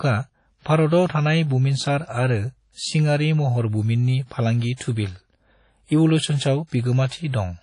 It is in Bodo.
भारताव थानाय बुमिनसार आरो सिङारि महर बुमिननि फालांगि थुबिल, इवोल्यूशंस आव बिगोमाथि दं ।